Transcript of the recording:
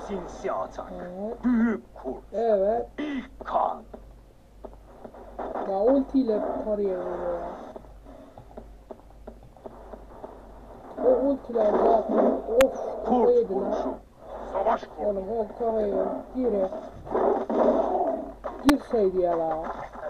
sinsi atak, Hı. büyük kurt, Evet. ilk kan. Ya ultiyle paraya vuruyor ya. O ultiler zaten of kafa Kurt yedi lan. savaş kurt. Oğlum o kafayı gire. Girseydi ya la.